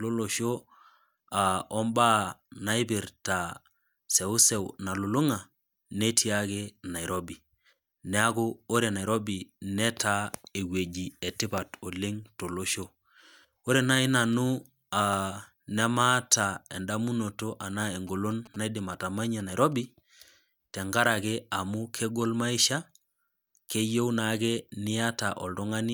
olosho o mbaa naipirta seuseu nalulung'a, netii ake Nairobi. Neaku ore nairobi netaa wueji e tipat oleng' tolosho. Kore naaji nanu nemaata endamunoto naidim atamanya Nairobi, tenkaraki egol maisha, keyou naake niata oltung'ani